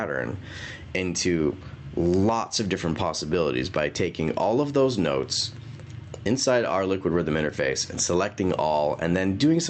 pattern into lots of different possibilities by taking all of those notes inside our liquid rhythm interface and selecting all and then doing some